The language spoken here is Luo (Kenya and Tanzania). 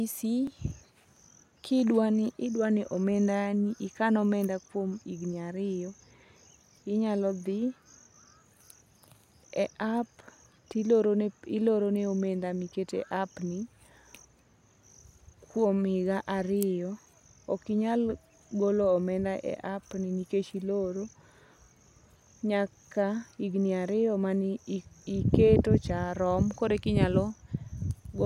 ranyisi, kidwani idwani omenda ni ikan omenda kuom higni ariyo, inyalo dhi e app tiloro ne omenda mikete app ni kuom higa ariyo. Ok inyal golo omenda e app ni nikech iloro nyaka higni ariyo mani iketocha rom koreka inyalo